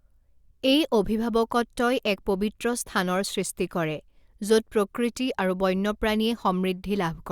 এই অভিভাৱকত্বই এক পবিত্ৰ স্থানৰ সৃষ্টি কৰে য'ত প্ৰকৃতি আৰু বন্যপ্ৰাণীয়ে সমৃদ্ধি লাভ